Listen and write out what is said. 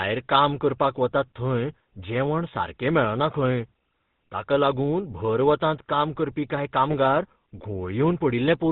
भायर काम करपाक वतात थंय जेवण सारकें मेळना खंय. ताका लागून भर वतांत काम करपी कांय कामगार घुंवळ येवन पडिल्ले